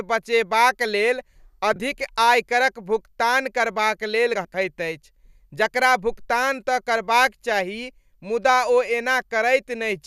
बचेबाक लेल अधिक आयकरक भुगतान करबाक लेल कहैत अछि जकरा भुगतान तऽ करबाक चाही मुदा ओ ऐना करैत नहि